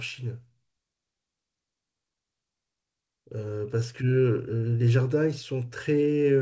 Chine. Euh, parce que euh, les jardins, ils sont très